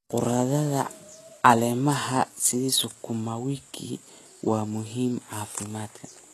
Khudradda caleemaha sida sukuuma wiki waa muhiim caafimaadka.